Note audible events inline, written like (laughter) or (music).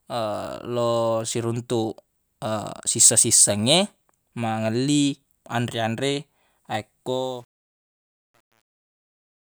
(hesitation) lau siruntuq (hesitation) sisse-sissengnge mangelli anre-anre akko pasa e seppe na